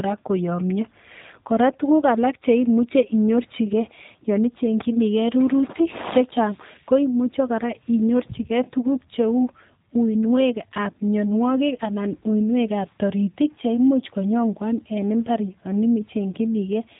kora koyomyoo. Kora tuguuk alak cheimuche inyorchigei yon ichenge ruruutik chechang. Koimuche kora inyorchigei cheu uinwekab mionwogiik anan uinwekab toriitik cheimuch konyon Kwan en imbaar yon imi ichengchinigei